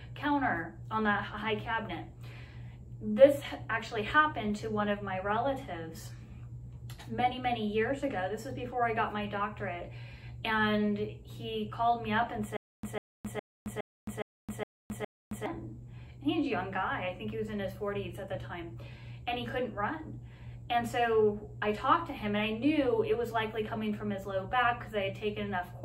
counter on that high cabinet. This actually happened to one of my relatives many, many years ago. This was before I got my doctorate. And he called me up and said, run. And he's a young guy. I think he was in his 40s at the time. And he couldn't run. And so I talked to him and I knew it was likely coming from his low back because I had taken enough